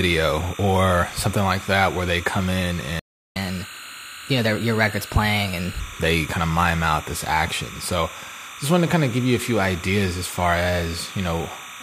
video or something like that where they come in and you know their your record's playing and they kind of mime out this action. So just wanted to kind of give you a few ideas as far as you know